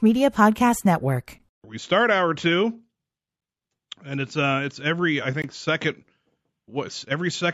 Media Podcast Network. We start hour two, and it's uh it's every I think second what's every second